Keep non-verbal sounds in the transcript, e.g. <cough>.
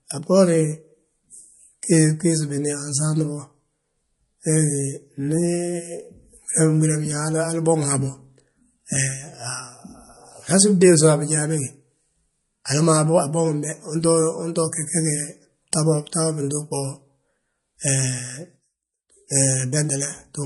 a bboorin bgiisi bini binsaant bo, wee gí ndi bina biñaŋ hali boŋu habo, <unintelligible> a bijaa bége, hala ma aboŋi be, unto. Unto ge geege bta ma bintuug bo bwéntele, ftuug